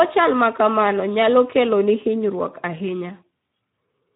chal ma kamago nyalo keloni hinyruok ahinya.